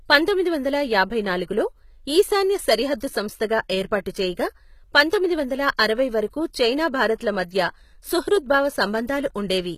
పంతొమ్మిది వందల యాభై నాలుగులో ఈశాన్య సరిహద్దు సంస్థగా ఏర్పాటు చేయగా, పంతొమ్మిది వందల అరవై వరకు చైనా భారత్ల మధ్య సుహృద్భావ సంబంధాలు ఉండేవి.